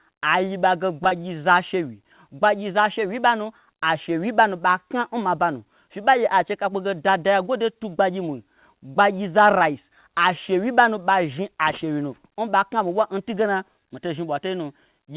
aiyi ɓa ge gbagyiza ashewyi gbagyiza ashewyii nɓanu ashewyi nɓanu. ɓa kna n mabanu. Fye ɓa gye ai chekakpe ge dada ya gwode tu gbagyi mwui gbagyiza rice ashewyii n ɓanu ɓa zhni ashewyinu n ɓa kna n miɓwa ntungena mitei zhni ɓwateinum